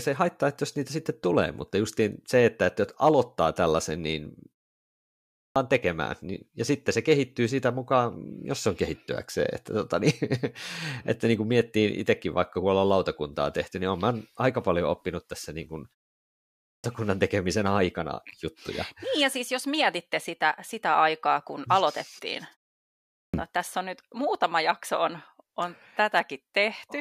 se haittaa, että jos niitä sitten tulee, mutta just se, että, että aloittaa tällaisen, niin vaan tekemään. Niin, ja sitten se kehittyy sitä mukaan, jos se on kehittyäkseen. Että, tota, niin, että niin kuin miettii itsekin vaikka, kun ollaan lautakuntaa tehty, niin olen aika paljon oppinut tässä niin kuin, lautakunnan tekemisen aikana juttuja. Niin ja siis jos mietitte sitä, sitä aikaa, kun aloitettiin mm. tässä on nyt muutama jakso on, on tätäkin tehty.